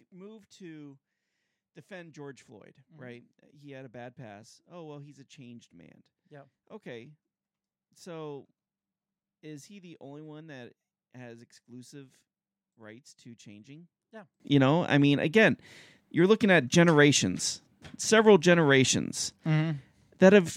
moved to defend George Floyd, mm-hmm. right? He had a bad pass. Oh well, he's a changed man. Yeah. Okay. So, is he the only one that has exclusive rights to changing? Yeah. You know, I mean, again, you're looking at generations, several generations mm-hmm. that have